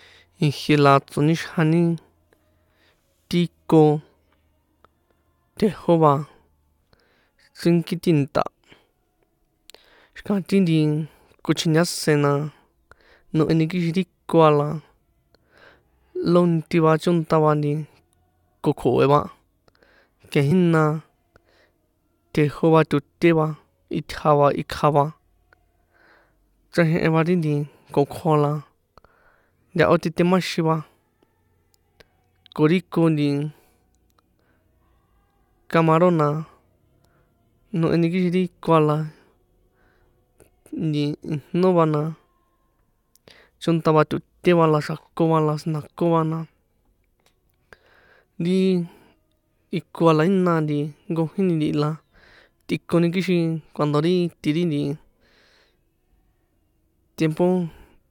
Ijie la tsonixjani, ti ko tjejó va chrínki ti nta̱, xi̱ka̱ ti nti kochintase̱n, na noheni kixin ri ko a la lonti va chónṭa va nti kokjo̱e va ke jína tjejo va to̱té va, itja va, ikja va, chraxehen va ri nti kokjo a la, ntahó titemáxin va, ko ri ko nti camaron na noheni kixin ri ko a la nti ijno va na, chonta va to̱té va, la xrakon va, la si̱nda̱kon va, na ri iko a la jína nti nkojíni ntihi la tꞌikoni kixin cuando ri ti, ri nti tiempo